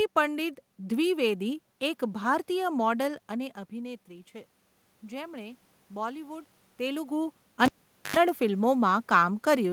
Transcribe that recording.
પંડિત દ્વિવેદી એક ભારતીય મોડલ અને અભિનેત્રી છે, જેમણે બોલિવૂડ, તેલુગુ કન્નડ ફિલ્મોમાં કામ કર્યું